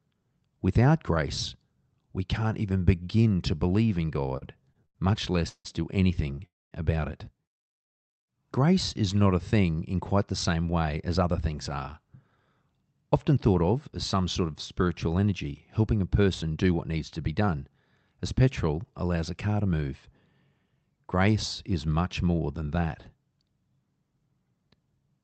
Without grace, we can't even begin to believe in God, much less do anything about it. Grace is not a thing in quite the same way as other things are. Often thought of as some sort of spiritual energy helping a person do what needs to be done, as petrol allows a car to move. Grace is much more than that.